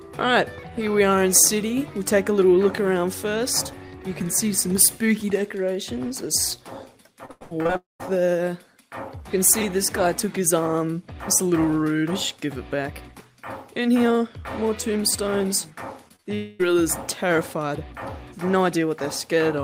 Alright, here we are in City. We take a little look around first. You can see some spooky decorations. There's a web there. You can see this guy took his arm. It's a little rude, I should give it back. In here, more tombstones. These gorillas terrified. No idea what they're scared